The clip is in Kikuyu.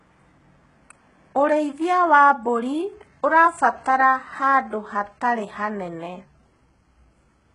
ũrĩithia wa mbũri ũrabatara handũ hatarĩ hanene.